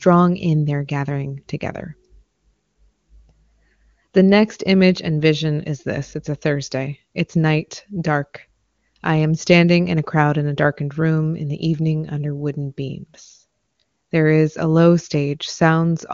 strong in their gathering together. The next image and vision is this it's a Thursday. It's night, dark. I am standing in a crowd in a darkened room in the evening under wooden beams. There is a low stage, sounds